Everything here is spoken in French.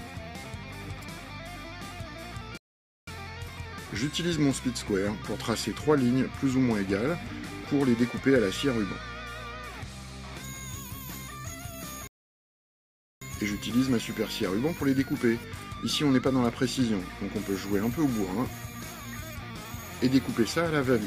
J'utilise mon speed square pour tracer trois lignes plus ou moins égales pour les découper à la scie à ruban. Et j'utilise ma super scie à ruban pour les découper. Ici on n'est pas dans la précision, donc on peut jouer un peu au bourrin et découper ça à la va-vite.